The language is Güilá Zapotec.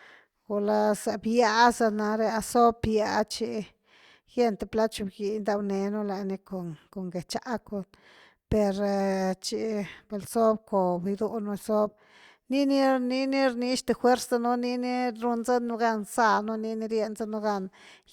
gula za bía za nare, zob bía chi gien th plat xob giny gidaw né nulani cun-cun get-xá cun, per chi vel zob cob ni giduunu vel zob, nii ni, nii ni rnix th fuerz danuun nii ni run za nú gan zanu, niini rien za nu gan